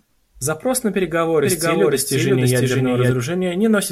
Запрос на переговоры с целью достижения ядерного разоружения не носит